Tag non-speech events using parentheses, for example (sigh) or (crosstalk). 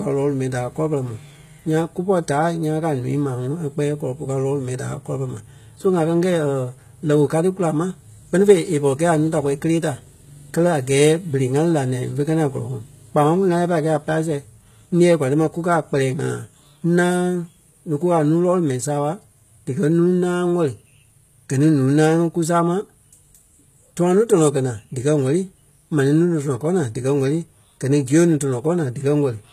káo lɔɔlu mɛi da kɔlɔ pɛrɛ mu. Nyaŋ kúpɔ daa ńyãa kaa a ǹúu maa ŋuŋ ŋa kpɛɛ kɔlɔ puu káo lɔɔlu mɛi da kɔlɔ pɛrɛ ma. So ŋá ŋ́gɛi (hesitation) lɔki ka ti kula ma kpɛ́ni fêi e pɔri kɛi a núu da kpɛɛ li kelee da kɛlɛ a gɛɛ berei ŋá li la naa fé kɛ ni a gɔlɔŋɔɔ kpaa máŋ kpîŋ ŋa lɛ́ɛ pai kɛi a pasɛ ńiɛɛ kwaa ti ma kukaaa a kpɛlɛɛ ŋai náaŋ no kukɛ a núu lɔɔlu mɛi saaɓa díkɛ núu náaŋ wɛ́li. Gɛ ni ǹúui náaŋ ŋi ku sama tũaŋ núu tɔnɔ e kɛ̀ naa díkɛ wɛ́li maniŋ núu tɔnɔ kɔɔ naa díkɛ wɛ́li gɛ ni gio núu tɔnɔ kɔɔ naa dikɛ ŋwɛ́li.